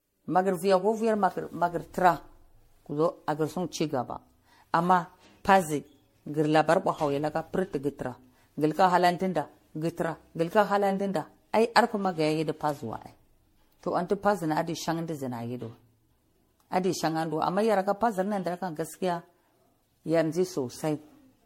Makr fiakwa fiar makr tra aku siya chi kaba, amma basi, kur mbua hawi bir kutra ka duta kutra ku hala hana duta arbe ma kadeta yidi basiwa ai, antu basi adishan tsu sana yiduwa, amma yara basir na kaskiya yar tso